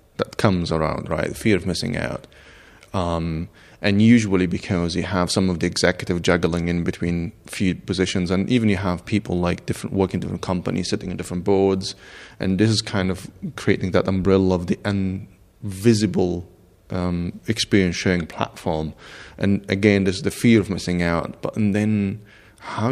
that comes around, right? The fear of missing out, um, and usually because you have some of the executive juggling in between few positions, and even you have people like different working different companies, sitting in different boards, and this is kind of creating that umbrella of the invisible um, experience sharing platform. And again, there's the fear of missing out, but and then how